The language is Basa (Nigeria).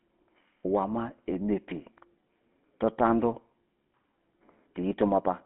uwɛ ma a mapɛ tunta du tiyɛ tuma pa